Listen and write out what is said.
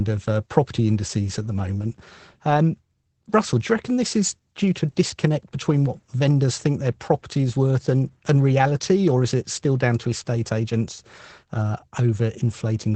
of uh, property indices at the moment. Um, Russell, do you reckon this is due to disconnect between what vendors think their property is worth and, and reality, or is it still down to estate agents uh, over inflating